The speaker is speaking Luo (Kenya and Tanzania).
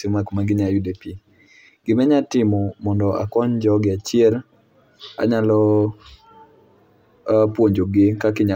kisima kuma ginyalo yude pi. Gima anyalo timo mondo akony jogi , achiel anyalo puonjogi kaka inyalo